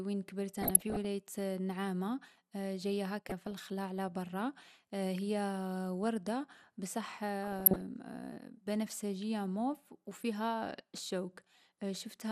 وين كبرت أنا في المنطقة نتاعي. جاية هاكا في الخلا على برا، بصح بنفسجية، لونها موف، و فيها الشوك. شفتها